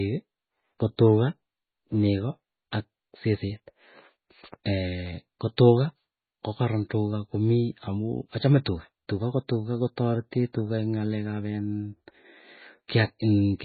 ko tuga, nego, ak seset. Ko tuga ko karan tuga komii amuu achame tuga tuga ko tuga kotaretech tuga eng ngalek ap